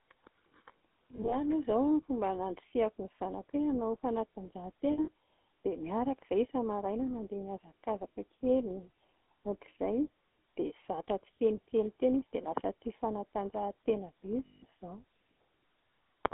Ny ahy aloha izao ny fomba nandrisihako ny zanako hoe hanao fanatanjahantena dia miaraka izahay isa-maraina mandeha mihazakazaka kely ohatr'izay, dia zatra tsikelikely teny izy dia lasa tia fanatanjahantena be izy amin'izao